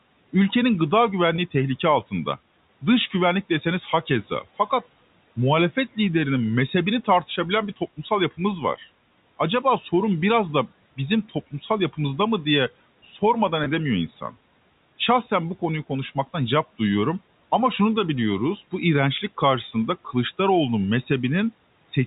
Ülkenin gıda güvenliği tehlike altında. Dış güvenlik deseniz hakeza. Fakat muhalefet liderinin mezhebini tartışabilen bir toplumsal yapımız var. Acaba sorun biraz da bizim toplumsal yapımızda mı diye sormadan edemiyor insan. Şahsen bu konuyu konuşmaktan yap duyuyorum. Ama şunu da biliyoruz, bu iğrençlik karşısında Kılıçdaroğlu'nun mezhebinin seçim